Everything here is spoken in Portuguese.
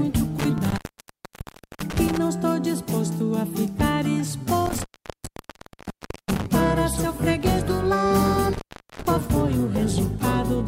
muito não estou disposto a ficar exposto